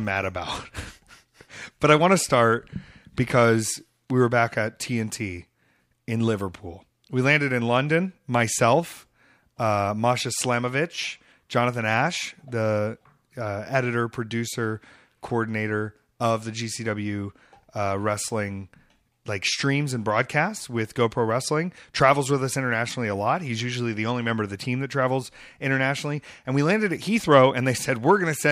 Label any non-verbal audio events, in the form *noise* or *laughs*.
mad about. *laughs* but I want to start because we were back at TNT in Liverpool. We landed in London, myself, uh, Masha Slamovich, Jonathan Ash, the uh, editor, producer, coordinator of the GCW uh, wrestling like streams and broadcasts with GoPro Wrestling. Travels with us internationally a lot. He's usually the only member of the team that travels internationally. And we landed at Heathrow, and they said we're going to